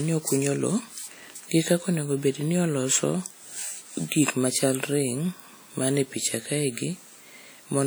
ni okunyo lowo, gi kaka onego bedni oloso gik machal ring man e picha kaegi mondo